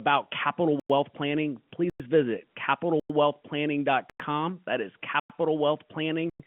about capital wealth planning, please visit capitalwealthplanning.com. That is capitalwealthplanning.com.